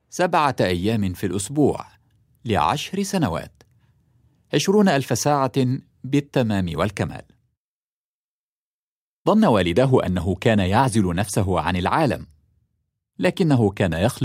سبعة أيام في الأسبوع لعشر سنوات عشرون ألف ساعة بالتمام والكمال ظن والداه أنه كان يعزل نفسه عن العالم لكنه كان يخلق